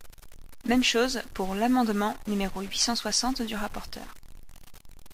Même chose pour l’amendement numéro huit cent soixante du rapporteur.